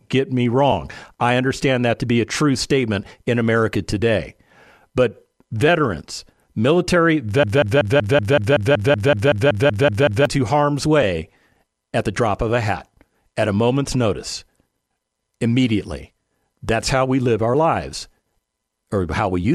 get me wrong. I understand that to be a true statement in America today. But veterans, military veterans, into harm's way at the drop of a hat, at a moment's notice, immediately. That's how we live our lives, or how we used